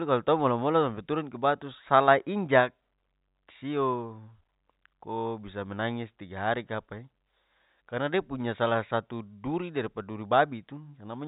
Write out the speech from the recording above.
kalo tong molo-molo- sampe turun ke bawah tu salah injak, sio ko bisa menangis tiga hari kapa e! Karna de punya salah satu duri dari pada duri babi tu namanya